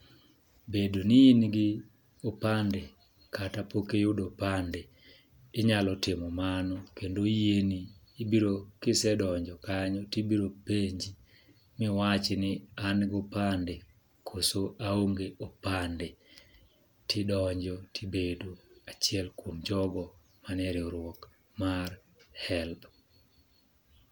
. Bedo ni in gi opande kata pok iyudo opande inyalo timo mano kendo oyieno, ibro kisedonjo kanyo ibro penji miwach ni an gopande koso aonge opande tidonjo tibedo achiel kuom jogo manie riwruok mar HELB